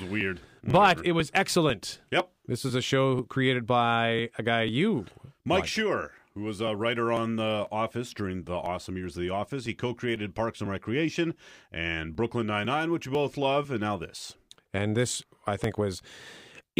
weird, Whatever. but it was excellent. Yep, this is a show created by a guy you, Mike, Schur who was a writer on The Office during the awesome years of The Office. He co created Parks and Recreation and Brooklyn Nine-Nine, which you both love, and now this. And this, I think, was